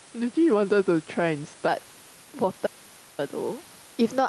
actually wanted to try and start water though if not